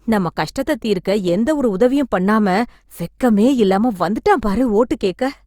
நம்ம கஷ்டத்த தீர்க்க எந்த ஒரு உதவியும் பண்ணாம, வெக்கமேயில்லாம வந்துட்டான் பாரு ஓட்டு கேக்க...